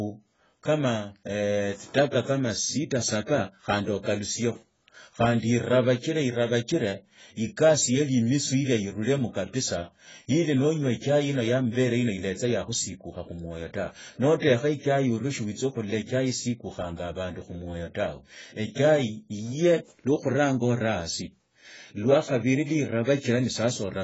okalusiekho khandi irabachile egas ya limisi iliya iruramo kabisa ili nonywe echai ino ya ambere iletsa yakhusikukha khumwoyo tawe notakha echai oivo siwutsa khulota echai iiye lwo khuranga ore hasilwa khabili lwe irabachila na sasa oraa